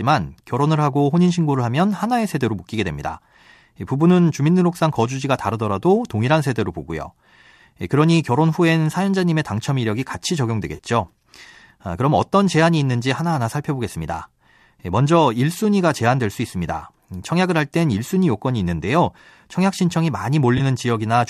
세대지만 결혼을 하고 혼인신고를 하면 하나의 세대로 묶이게 됩니다. 부부는 주민등록상 거주지가 다르더라도 동일한 세대로 보고요. 그러니 결혼 후엔 사연자님의 당첨 이력이 같이 적용되겠죠. 아, 그럼 어떤 제한이 있는지 하나하나 살펴보겠습니다. 먼저 1순위가 제한될 수 있습니다. 음, 청약을 할 땐 1순위 요건이 있는데요. 청약 신청이 많이 몰리는 지역이나